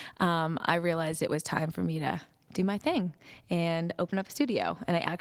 Um, I realized it was time for me to do my thing and open up a studio. And I actually